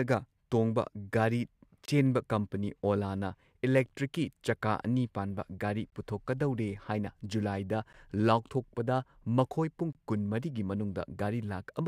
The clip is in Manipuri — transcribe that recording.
ꯇꯣꯡꯕ ꯒꯥꯔꯤ ꯆꯦꯟꯕ ꯀꯝꯄꯅꯤ ꯑꯣꯂꯥꯅ ꯏꯂꯦꯛꯇ꯭ꯔꯤꯛꯀꯤ ꯆꯀꯥ ꯑꯅꯤ ꯄꯥꯟꯕ ꯒꯥꯔꯤ ꯄꯨꯊꯣꯛꯀꯗꯧꯔꯦ ꯍꯥꯏꯅ ꯖꯨꯂꯥꯏꯗ ꯂꯥꯎꯊꯣꯛꯄꯗ, ꯃꯈꯣꯏ ꯄꯨꯡ ꯀꯨꯟ ꯃꯔꯤꯒꯤ ꯃꯅꯨꯡꯗ ꯒꯥꯔꯤ ꯂꯥꯈ